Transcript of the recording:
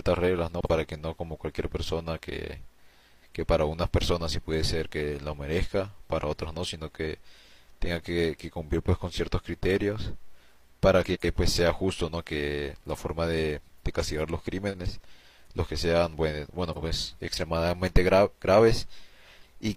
reglas, ¿no? Para que no como cualquier persona que, que para unas personas sí puede ser que lo merezca, para otros no, sino que tenga que, que cumplir pues con ciertos criterios para que pues sea justo, ¿no? Que la forma de, de castigar los crímenes los que sean, bueno, bueno pues extremadamente gra- graves y